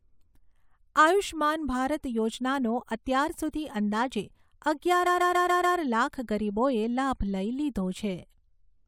આયુષ્માન ભારત યોજનાનો અત્યાર સુધી અંદાજે અગિયાર લાખ ગરીબોએ લાભ લઈ લીધો છે.